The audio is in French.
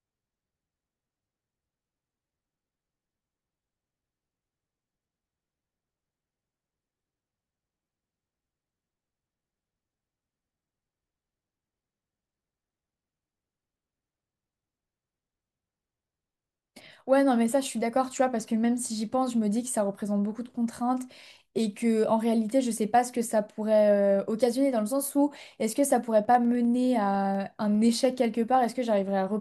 Ouais, non, mais ça, je suis d'accord, tu vois, parce que même si j'y pense, je me dis que ça représente beaucoup de contraintes et que en réalité, je sais pas ce que ça pourrait euh, occasionner dans le sens où est-ce que ça pourrait pas mener à un échec quelque part? Est-ce que j'arriverai à